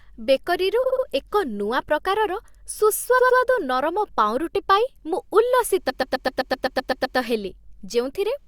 ବେକରିରୁ ଏକ ନୂଆ ପ୍ରକାରର ସୁସ୍ୱାଦୁ ନରମ ପାଉଁରୁଟି ପାଇ ମୁଁ ଉଲ୍ଲସିତ ହେଲି, ଯେଉଁଥିରେ